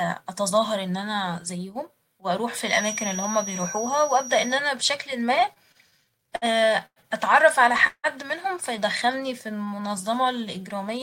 أتظاهر إن أنا زيهم وأروح في الأماكن اللي هما بيروحوها وأبدأ إن أنا بشكل ما أتعرف على حد منهم فيدخلني في المنظمة الإجرامية